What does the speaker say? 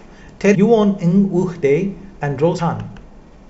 Terry Yvonne Ng Uhde and Rose Chan